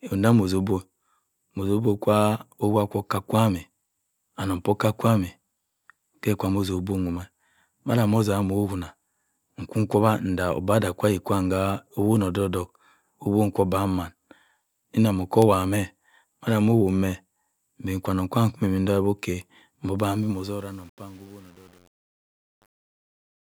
ewunda ma ota obo ma ota obo kwa anong pah okka-kwan atta kwan ote obo woma. nkwu-nguna nta obada kwa ayi-kwan se owon odogh-odogh. mina mmo-womah kwa-nong mbaake ke obi okeh oban beh moda see anongh pam se owon odogh-odogh. ke mma-obera